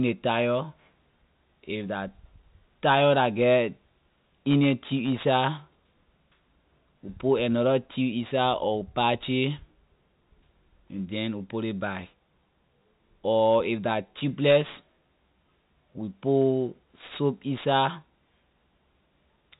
the tyre if la tyre la get inner tube inside we put another tube inside or we patch it and then we put it back or if la tubeless we put soap inside